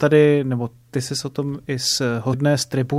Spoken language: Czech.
tady, nebo ty jsi se o tom i s hosty jedné z tribun.